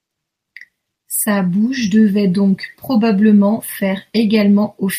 Sa bouche devait donc probablement faire également